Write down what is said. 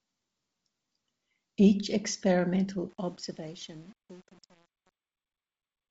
Each experimental observation will contain some error.